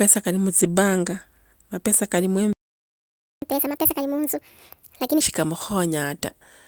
mapesa kali mutsibank. mapesa kali mumpesa mapesa kali munzu lakini shikamkhonya ta.